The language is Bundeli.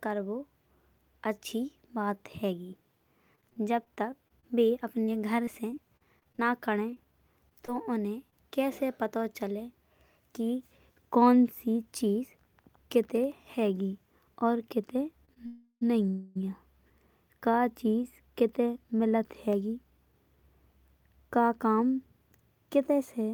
करबो अच्छी बात हैंगी। जब तक बे अपने घर से ना कड़े तो उन्हें कैसे पतो चले कि कौन सी चीज कित्ते हैंगी। और कित्ते नय्या का चीज कित्ते मिलत हैंगी का काम कित्ते से